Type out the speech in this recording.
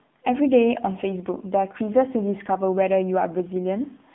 every day on Facebook there are quizzes to discover whether you are Brazilian